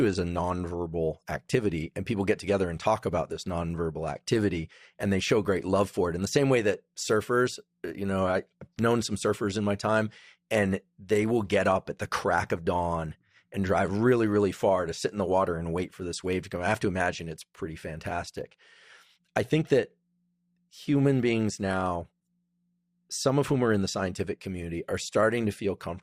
is a nonverbal activity and people get together and talk about this nonverbal activity and they show great love for it in the same way that surfers uh, you know i've known some surfers in my time and they will get up at the crack of dawn and drive really really far to sit in the water and wait for this wave to come i have to imagine it's pretty fantastic i think that human beings now some of whom are in the scientific community are starting to feel comfortable